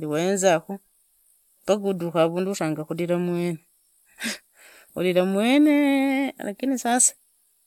wahenzaku paka uduka avundu utanya kusira ive mwene, urira mwene lakini sasa